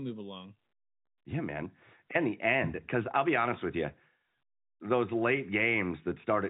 move along. Yeah, man. And the end, because I'll be honest with you, those late games that start at